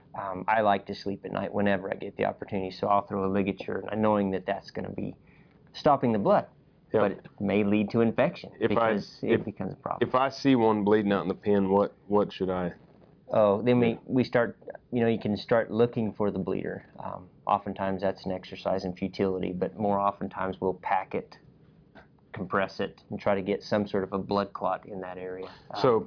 um, I like to sleep at night whenever I get the opportunity. So I'll throw a ligature, knowing that that's going to be stopping the blood, yep. but it may lead to infection if because I, it becomes a problem. If I see one bleeding out in the pen, what what should I? Oh, then we, we start, you know, you can start looking for the bleeder. Um, oftentimes that's an exercise in futility, but more oftentimes we'll pack it compress it and try to get some sort of a blood clot in that area. So um,